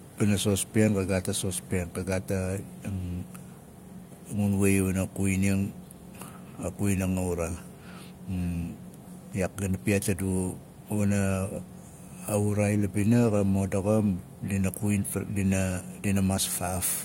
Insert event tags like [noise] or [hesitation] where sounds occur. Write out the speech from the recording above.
pana sospen ka gat a sospen ka gaat [hesitation] a mun wei iwana kuwining a a wuraa iyaak gana piyaat a du wana a wuraa ila bina xa mo daxa dina kuwin dina maas faaf.